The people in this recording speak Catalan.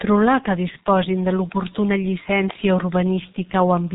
Controlar que disposin de l'oportuna llicència urbanística o